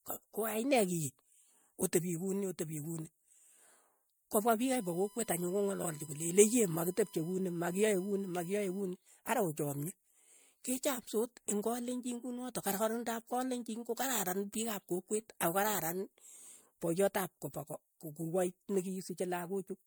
ka koyainei kii, otepii kuni otepii kuni, kopwa piik kei pa kokwet anyun ko ngalalchi koleech, leiye makitepche kuni, makiyae kuni, makiyae kuni, ara ochamye, kechamsot. eng' kalenjin kunotok, karkarindoop kalenjin ko kararan piik ap kokwet ako kararan poiyot ap kopa ko, kukoit nekisiche lakoo chu,